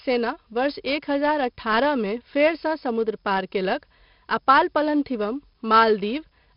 सेना वर्ष एक हजार अठारहमे फेरसँ समुद्र पार कयलक, आ पाल पलन्थिवम, मालदीव